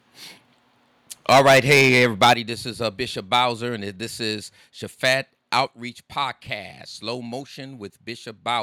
All right, hey everybody, this is uh, Bishop Bowser, and this is Shaphat Outreach Podcast, Slow Motion with Bishop